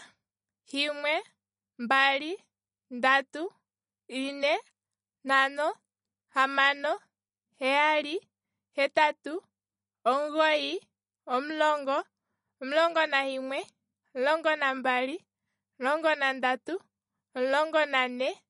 himwe, mbali, ndatu, ine, ntano, hamano, heyali, hetatu, omugoyi, omulongo, omulongo nahimwe, omulongo nambali, omulongo nandatu, omulongo niine,